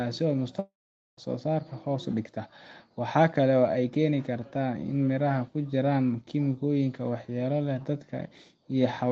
taas oo mustaqbalka soo saarka hoos u dhigta. Waxaa kale oo ay keeni kartaa in miraha ay ku jiraan kiimikooyin waxyeello leh oo dadka iyo